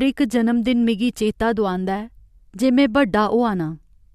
इक जनमदिन मिगी चेता दुआंदा ऐ जे में बड्डा होआ नां।